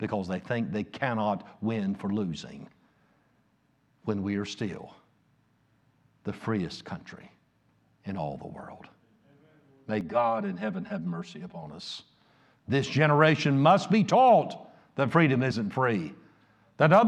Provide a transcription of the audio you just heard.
because they think they cannot win for losing when we are still the freest country in all the world. May God in heaven have mercy upon us. This generation must be taught that freedom isn't free, that